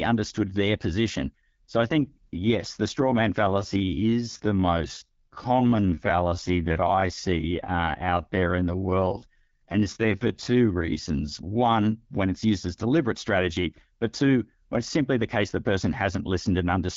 understood their position. So I think, yes, the straw man fallacy is the most common fallacy that I see uh, out there in the world. And it's there for two reasons. One, when it's used as deliberate strategy, but two, when it's simply the case the person hasn't listened and